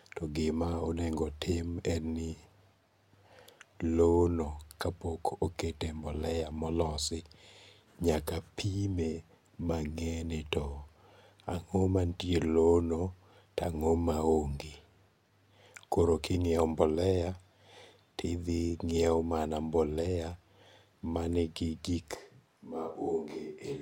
to gima onego tim en ni lowono ka pok okete mbolea molosi nyaka pime mange'ni to ango' ma nitiere lono to ango' ma onge', kooro kinyiewo mbolea tithi nyiewo mana mbolea manigi gik ma onge e